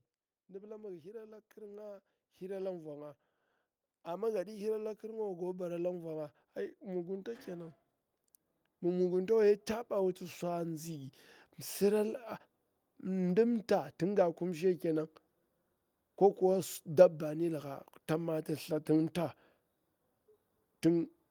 amma gaɗi hira la ƙir ngiwa, ga kwa hirara vonga mugunta kenan, mi muguntawa yaɗi taɓa wutsu anzi msira la mdi, wa, mi mɗi mta nga ƙumshi ya kenan ko kuma dabba nilaka, ta mati thlatin mta tin